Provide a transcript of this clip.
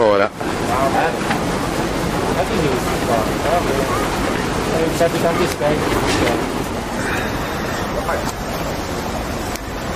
ora. Ma che visto qua? Sono iniziati tanti specchi.